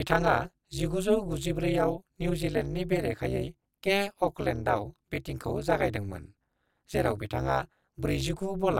"बिथाङा 1994 आव निउजिलेन्डनि बेरेखायै के अ'कलेन्डआव बेटिंखौ जागायदोंमोन, जेराव बिथाङा 49